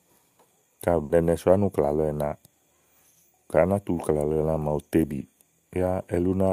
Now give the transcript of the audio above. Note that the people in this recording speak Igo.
kaɖi ù nɛ anɛ so ánùklà lɔ ina, ka á nà tu ùklàlɔ ína màawu tebì, yá elí ú náa